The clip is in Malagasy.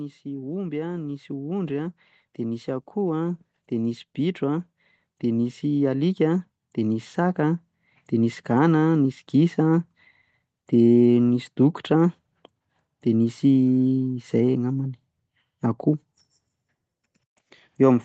nisy omby a, ny ondry a de nisy akoho a de nisy bitro a de nisy alika a de nisy saka a de nisy gana a, nisy gisa a, de nisy dokotra a de nisy zay angambany, akoho. Eo